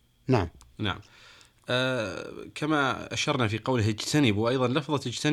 نعم نعم آه كما أشرنا في قوله اجتنبوا أيضا لفظة اجتنبوا